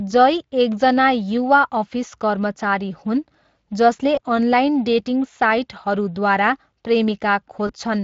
जय एकजना युवा अफिस कर्मचारी हुन् जसले अनलाइन डेटिङ साइटहरूद्वारा प्रेमिका खोज्छन्।